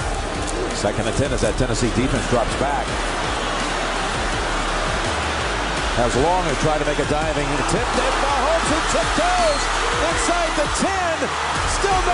Second and 10 as that Tennessee defense drops back. As Long who tried to make a diving attempt, and Mahomes who tiptoes inside the 10. Still